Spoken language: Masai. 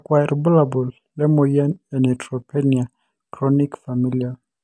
kakua irbulabol le moyian e Neutropenia chronic familial?